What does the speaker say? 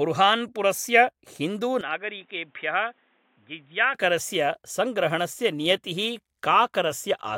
बुर्हान्पुरस्य हिन्दूनागरिकेभ्यः जिज़्याकरस्य सङ्ग्रहणस्य नियतिः काकरस्य